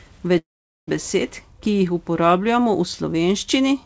besed, ki jih uporabljamo v slovenščini,